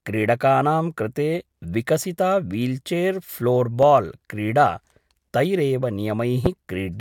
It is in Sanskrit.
विकलाङ्गक्रीडकानां कृते विकसिता वील्चेर् फ़्लोर्बाल् क्रीडा तैरेव नियमैः क्रीड्यते।